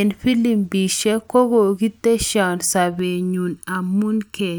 en filimbishek kokokitishan sapetnyi amun